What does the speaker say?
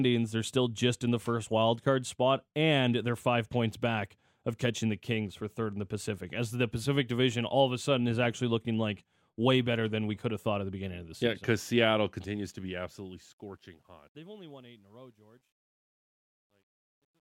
they're still just in the first wild card spot, and they're five points back of catching the Kings for third in the Pacific. As the Pacific Division all of a sudden is actually looking like way better than we could have thought at the beginning of the season. Yeah, because Seattle continues to be absolutely scorching hot. They've only won eight in a row, George. Like it's the